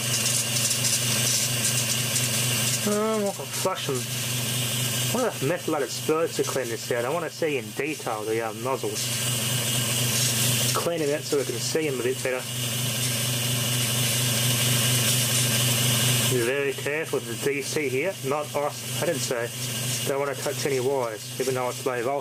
flushing one of the metallic spurs to clean this out. I want to see in detail the um, nozzles. Cleaning that so we can see them a bit better. Be very careful with the DC here, not isolated, so don't want to touch any wires, even though it's low voltage,